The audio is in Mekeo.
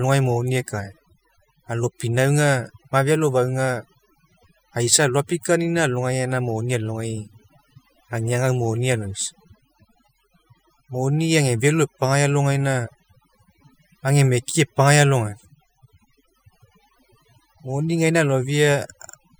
alogai moni ekae, alo pinauga mafa alofaufa aisa aloapikanina alogai alogai gaina moni alogai ageaugau moni aloisa. Moni ega felo epagai alogaina, age mekia epagai alogaina, moni gaina aloafia